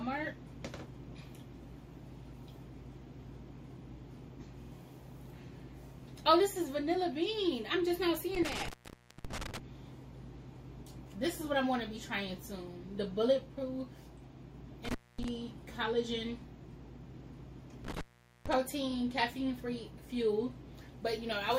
Walmart. Oh, this is vanilla bean. I'm just now seeing This is what I'm going to be trying soon. The Bulletproof Energy Collagen Protein Caffeine Free Fuel. But, you know, I would